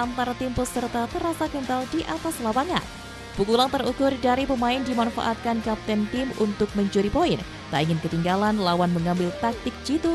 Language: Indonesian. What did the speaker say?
antara tim peserta terasa kental di atas lapangan. Pukulan terukur dari pemain dimanfaatkan kapten tim untuk mencuri poin. Tak ingin ketinggalan, lawan mengambil taktik jitu